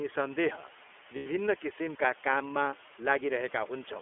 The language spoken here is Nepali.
निसन्देह विभिन्न किसिमका काममा लागिरहेका हुन्छौँ।